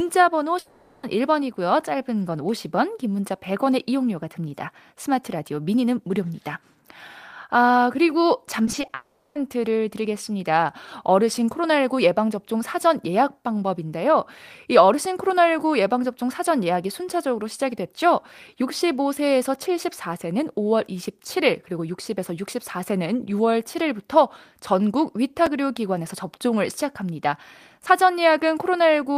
문자 번호 8001번이고요. 짧은 건 50원 긴 문자 100원의 이용료가 듭니다. 스마트 라디오 미니는 무료입니다. 아, 그리고 잠시 멘트를 드리겠습니다. 어르신 코로나19 예방접종 사전 예약 방법인데요. 이 어르신 코로나19 예방접종 사전 예약이 순차적으로 시작이 됐죠. 65세에서 74세는 5월 27일, 그리고 60에서 64세는 6월 7일부터 전국 위탁의료기관에서 접종을 시작합니다. 사전 예약은 코로나19